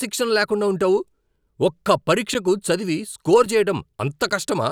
క్రమశిక్షణ లేకుండా ఉంటావు? ఒక్క పరీక్షకు చదివి స్కోర్ చేయడం అంత కష్టమా?